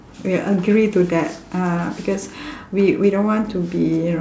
we'll agree to that uh because we we don't want to be you